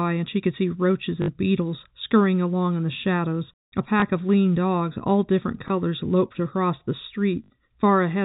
by, and she could see roaches and beetles scurrying along in the shadows. A pack of lean dogs, all different colors, loped across the street, far ahead